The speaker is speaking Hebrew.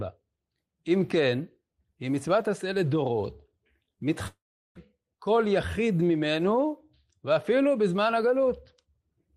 אם כן, היא מצוות עשה לדורות, מתחייב כל יחיד ממנו, ואפילו בזמן הגלות.